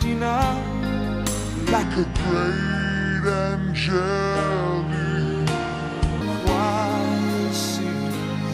the great angelic choir sings.